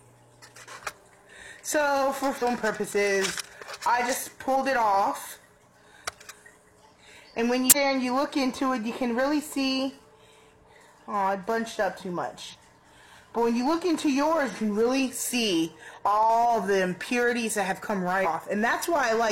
So for film purposes, I just pulled it off. And when there and you look into it, you can really see, oh, it bunched up too much. But when you look into yours, can really see all the impurities that have come right off. And that's why I like